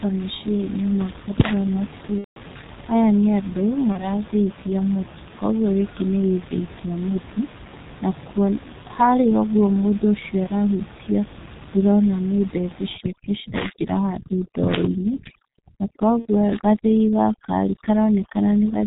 meciria-inĩ makwa ndĩrona atĩrĩ, aya nĩ andũ marathĩithia mũtu, koguo gĩkĩ nĩ gĩthĩi kĩa mũtu, na kuo harĩa ũguo mũndũ ũcio arahutia ndĩrona nĩ mbembe ciake ciraingĩra handũ ndoo-inĩ, na koguo gathĩi gaka rĩ, karonekana nĩ